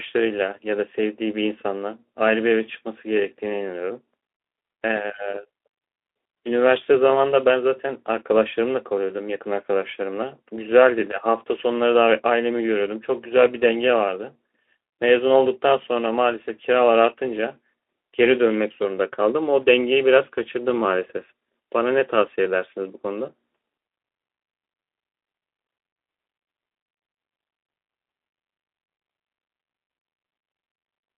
arkadaşlarıyla ya da sevdiği bir insanla ayrı bir eve çıkması gerektiğine inanıyorum. E, üniversite zamanında ben zaten arkadaşlarımla kalıyordum, yakın arkadaşlarımla. Güzeldi de hafta sonları da ailemi görüyordum. Çok güzel bir denge vardı. Mezun olduktan sonra maalesef kiralar artınca geri dönmek zorunda kaldım. O dengeyi biraz kaçırdım maalesef. Bana ne tavsiye edersiniz bu konuda?